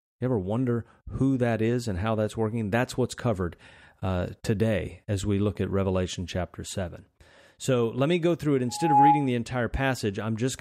You ever wonder who that is and how that's working? That's what's covered uh, today as we look at Revelation chapter 7. So let me go through it. Instead of reading the entire passage, I'm just